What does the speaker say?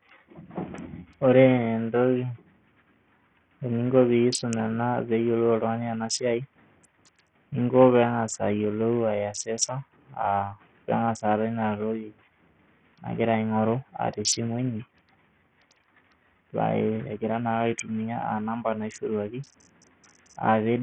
ore entoki eninko ena peyiolou oltungani ena siai inko pengas ayiolou asesa. pengas aata inatoki nagira aingoru tesimu enye , egira naake aitumia namba naishoruaki a